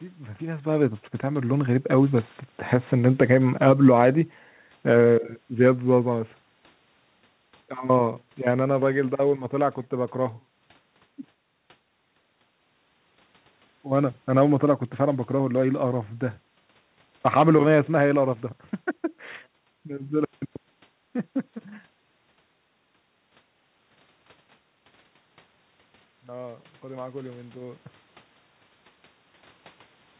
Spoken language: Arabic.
في في ناس بقى بت- بتعمل لون غريب قوي بس تحس ان انت جاي مقابله عادي آه زياد زازا مثلا اه يعني انا الراجل ده اول ما طلع كنت بكرهه وانا انا اول ما طلع كنت فعلا بكرهه اللي هو ايه القرف ده راح عامل اغنيه اسمها ايه القرف ده نزلها. اه فاضي معاك اليومين دول